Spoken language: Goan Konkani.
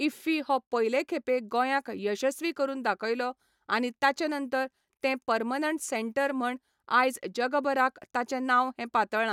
इफ्फी हो पयले खेपे गोंयाक यशस्वी करून दाखयलो आनी ताचे नंतर तें परमनेंट सेंटर म्हण आयज जगबराक ताचें नांव हें पातळ्ळां